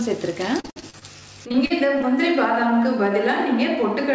சேர்த்துருக்கேன் நீங்க இந்த முந்திரி பாதாமுக்கு பதிலா நீங்க பொட்டுக்கடல